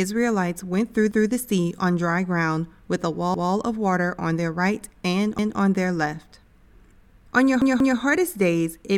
Israelites went through the sea on dry ground with a wall of water on their right and on their left. On your hardest days, it